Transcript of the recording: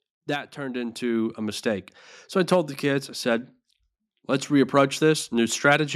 that turned into a mistake. So I told the kids, I said, let's reapproach this new strategy.